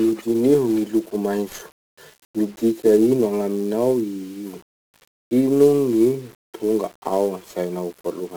Dinidiniho gny loko maintso. Midika ino gn'aminao io? Ino gny tonga antsainao voalohany?